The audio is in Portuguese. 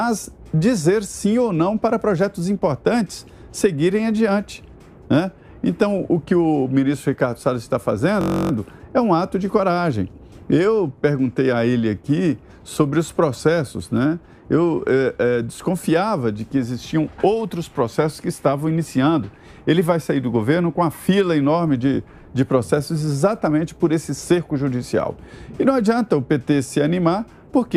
mas dizer sim ou não para projetos importantes seguirem adiante. Né? Então, o que o ministro Ricardo Salles está fazendo é um ato de coragem. Eu perguntei a ele aqui sobre os processos, né? Eu é, é, desconfiava de que existiam outros processos que estavam iniciando. Ele vai sair do governo com a fila enorme de, de processos exatamente por esse cerco judicial. E não adianta o PT se animar, porque